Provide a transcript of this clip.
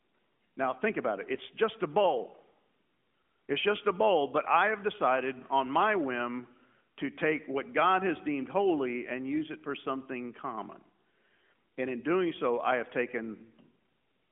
Now think about it. It's just a bowl. It's just a bowl, but I have decided on my whim to take what God has deemed holy and use it for something common. And in doing so, I have taken